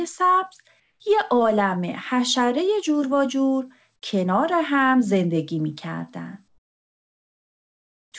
سبز یه عالم حشره جور و جور کنار هم زندگی می